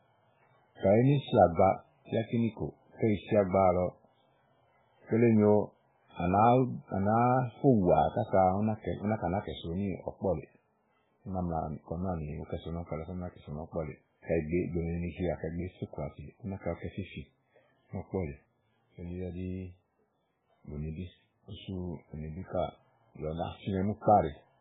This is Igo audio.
kayi é né siàgba. Kíni kò. Kayi è sià gbàa àlɔ kele nyòo ànàá fo wùà kása úni náka nàáa fè mì nɔ̀ɔ́kpɔ́ lèeè. Á nàá ɖùà nyo kasa úni náka nàáa kɛ̀so nɔ́ɔ̀kpɔ lèeè. Kayi ìgbè èé fe kɔà, tè úni náka nàa kɛ fèfi nɔ́ɔ̀kpɔ̀ lèe elí ɛdɖi ùnibí úni sú ùnibi káà bìà ba